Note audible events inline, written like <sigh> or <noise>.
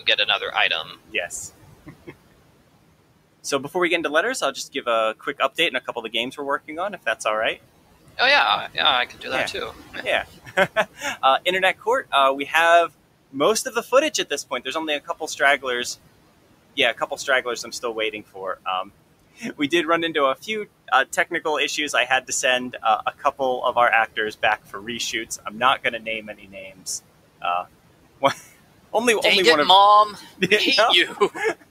get another item. Yes. So before we get into letters, I'll just give a quick update on a couple of the games we're working on, if that's all right. Oh yeah, yeah, I could do that yeah. too. <laughs> yeah. <laughs> uh, Internet Court. Uh, we have most of the footage at this point. There's only a couple stragglers. Yeah, a couple stragglers. I'm still waiting for. Um, <laughs> we did run into a few uh, technical issues. I had to send uh, a couple of our actors back for reshoots. I'm not going to name any names. Uh, one, only Dang only it, one of mom. We hate you.